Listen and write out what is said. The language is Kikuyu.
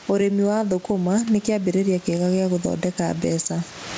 Urĩmi wa thũkũma nĩ kĩambĩrĩria kĩega gĩa gũthondeka mbeca.